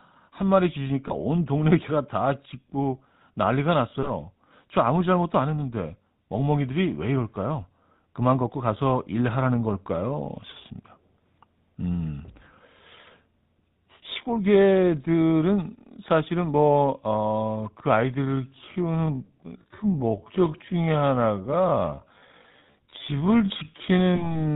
한 마리 짖으니까 온 동네 개가 다 짖고 난리가 났어요. 저 아무 잘못도 안 했는데 멍멍이들이 왜 이럴까요? 그만 걷고 가서 일하라는 걸까요? 하셨습니다. 음, 시골 개들은 사실은 뭐, 어, 그 아이들을 키우는 큰 목적 중에 하나가 집을 지키는